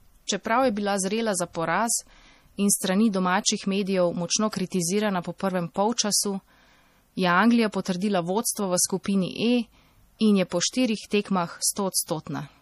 Čeprav je bila zrela za poraz in s strani domačih medijev močno kritizirana po prvem polčasu, je Anglija potrdila vodstvo v skupini E in je po štirih tekmah stoodstotna.